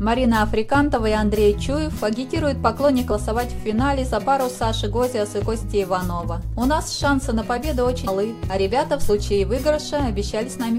Марина Африкантова и Андрей Чуев агитируют поклонников голосовать в финале за пару Саши Гозиас и Кости Иванова. У нас шансы на победу очень малы, а ребята в случае выигрыша обещали с нами